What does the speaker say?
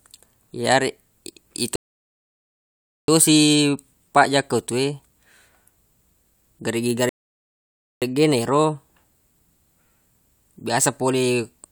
yareq ye tosi pajjakka utu e garegge-gareggena yero biasa pole